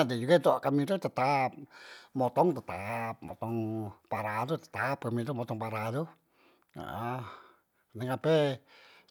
ade juge ntok kami tu tetap motong tetap, motong para tu tetap kami tu motong para tu, nah karne ngape